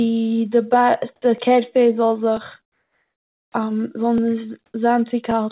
דע- בא- דער קערפער זאל זיך, זאל נישט זיין צו קאלט